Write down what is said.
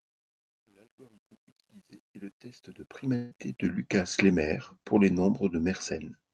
L'algorithme utilisé est le test de primalité de Lucas-Lehmer pour les nombres de Mersenne.